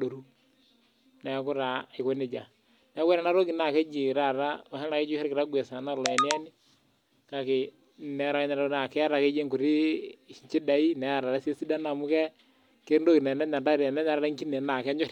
adoru neaku taa aiko nejia neaku ore enatoki keji taata mayiolo anakeki orkitagues anaa oloinieni na keeta nkuti chidai neeta esidano amu kenyor taa enkine kake